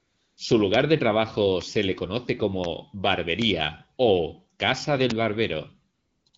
Su lugar de trabajo se le conoce como "Barbería" o "Casa del Barbero".